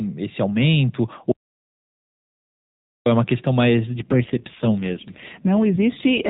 esse aumento ou Ou é uma questão mais de percepção mesmo? Não, existe.